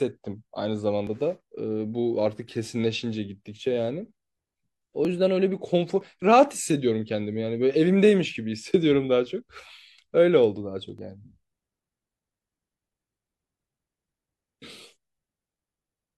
hissettim aynı zamanda da. Ee, bu artık kesinleşince gittikçe yani. O yüzden öyle bir konfor rahat hissediyorum kendimi yani böyle evimdeymiş gibi hissediyorum daha çok. Öyle oldu daha çok yani.